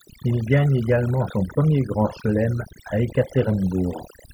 Il gagne également son premier grand chelem à Ekaterinbourg.